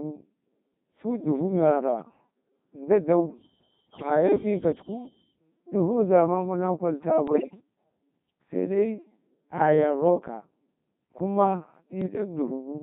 gu su dəvu mi waarra nda dau aa ye fika təku, dəvu zaaman gu naa kwalta boi sai dai aa yan roka kuma ii ɗak dəvu gu